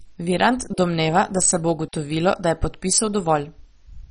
Virant domneva, da se bo ugotovilo, da je podpisov dovolj.